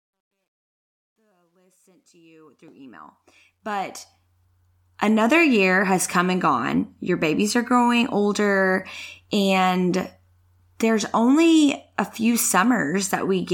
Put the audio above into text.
and you'll get the list sent to you through email. But another year has come and gone. Your babies are growing older, and there's only a few summers that we